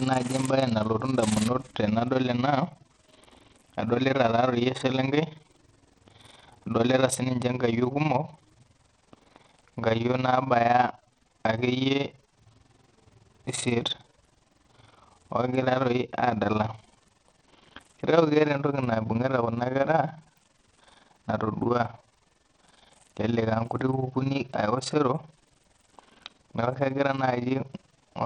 naji embae nalotu ndamunot tenadol ena , adolta taa toi eselenkei, adolita sininche nkayiok kumok nkayiok nabaya akeyie isiet ogira doi adala , keeta entoki naibungita kuna kera natoduaa , elelek aa nkuti kukunik osero niaku kegira naji